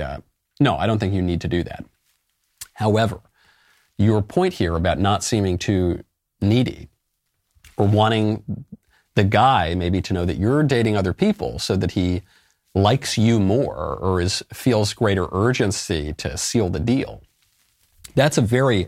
uh, no, I don't think you need to do that. However, your point here about not seeming too needy or wanting the guy maybe to know that you're dating other people so that he likes you more or is feels greater urgency to seal the deal. That's a very